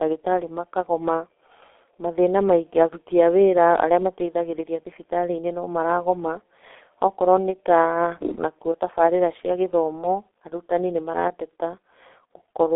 mandagĩtarĩ makagoma, mathĩna maingĩ, aruti a wĩra arĩa mateithagĩrĩria thibitarĩ iria nomaragoma, okorwo nĩta tabarĩra cia gĩthomo, arutwo nĩ marateta gũkorwo